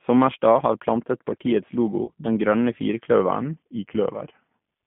Sommerstad har plantet partiets logo, den grønne firkløveren, i kløver.